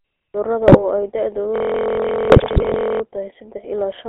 cudurada), oo ay da'doodu tahay saddex ilaa shan